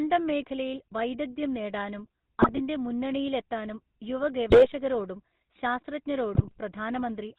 quantum മേഖലയിൽ വൈദഗ്ധ്യം നേടാനും അതിന്റെ മുന്നണിയിലെത്താനും യുവഗവേഷകരോടും ശാസ്ത്രജ്ഞരോടും പ്രധാനമന്ത്രി